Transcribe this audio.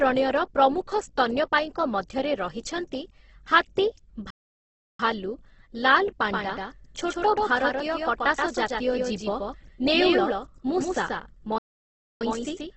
ଅଭୟାରଣ୍ୟର ପ୍ରମୁଖ ସ୍ତନ୍ୟପାୟୀଙ୍କ ମଧ୍ୟରେ ରହିଛନ୍ତି ହାତୀ, ଭାଲୁ, ଲାଲ ପାଣ୍ଡା, ଛୋଟ ଭାରତୀୟ କଟାସ ଜାତୀୟ ଜୀବ, ନେଉଳ, ମୂଷା, ମଇଁଷି, ବଣ ମହିଷ,